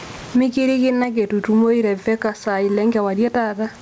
mikirikino ake eitu itumore reveca saa ile enkewarie taata